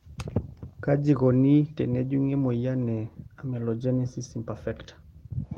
Kajieikoni tenejungi emoyian e amelogenesis imperfecta?